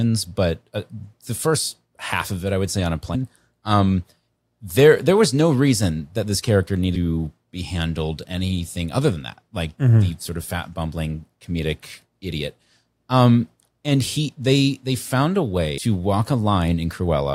but uh, the first half of it, I would say, on a plane. Um, there, there was no reason that this character needed to be handled anything other than that, like mm-hmm. the sort of fat, bumbling, comedic idiot. Um, and he they they found a way to walk a line in Cruella